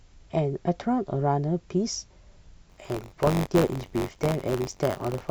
an of runner pace and volunteer is with them every step of